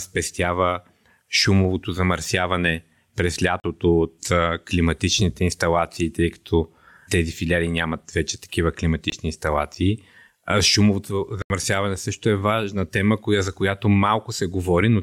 спестява шумовото замърсяване през лятото от климатичните инсталации, тъй като тези филиали нямат вече такива климатични инсталации. Шумовото замърсяване също е важна тема, за която малко се говори, но